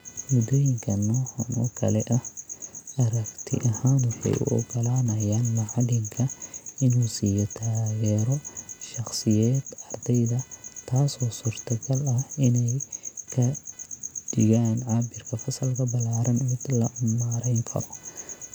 Moodooyinka noocaan oo kale ah aragti ahaan waxay u oggolaanayaan macalinka inuu siiyo taageero shaqsiyeed ardyada, taasoo suurta gal ah inay ka dhigaan cabbirka fasalka ballaaran mid la maarayn karo.